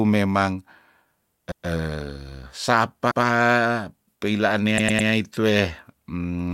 memang sapa peila anea itu eh